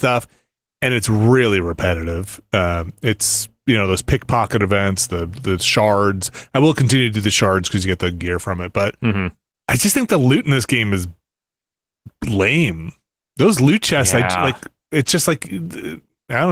stuff and it's really repetitive. Um, it's you know those pickpocket events, the the shards. I will continue to do the shards because you get the gear from it, but mm-hmm. I just think the loot in this game is lame. Those loot chests, yeah. I like. It's just like I don't know.